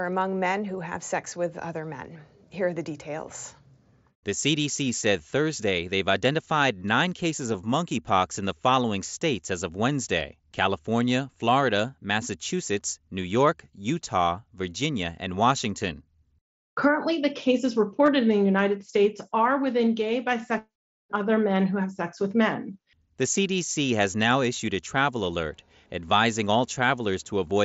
among men who have sex with other men. Here are the details. The CDC said Thursday they've identified nine cases of monkeypox in the following states as of Wednesday California, Florida, Massachusetts, New York, Utah, Virginia, and Washington. Currently, the cases reported in the United States are within gay, bisexual, other men who have sex with men. The CDC has now issued a travel alert advising all travelers to avoid